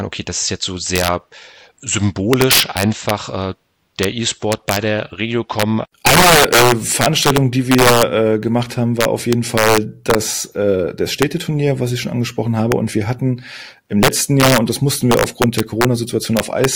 okay, das ist jetzt so sehr symbolisch einfach äh, der E-Sport bei der Regiocom? Eine äh, Veranstaltung, die wir äh, gemacht haben, war auf jeden Fall das, äh, das Städteturnier, was ich schon angesprochen habe. Und wir hatten im letzten Jahr, und das mussten wir aufgrund der Corona-Situation auf Eis